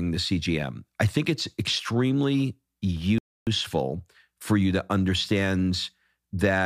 the CGM. I think it's extremely useful for you to understand that